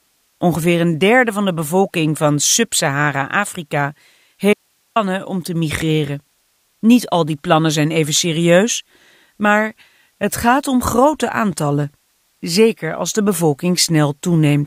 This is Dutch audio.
Ongeveer een derde van de bevolking van Sub-Sahara-Afrika heeft plannen om te migreren. Niet al die plannen zijn even serieus, maar het gaat om grote aantallen, zeker als de bevolking snel toeneemt.